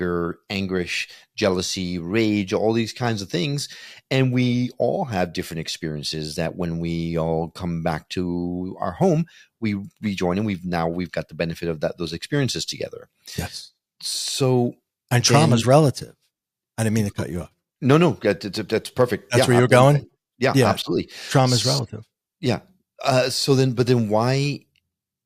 anger, anguish, jealousy, rage, all these kinds of things. And we all have different experiences that when we all come back to our home, we rejoin and we've now we've got the benefit of that those experiences together. Yes. So and trauma is relative. I didn't mean to cut you off. No, no, that's perfect. That's yeah, where you're going. Yeah, yeah, absolutely. Trauma is relative. Yeah. Uh, so then, but then why,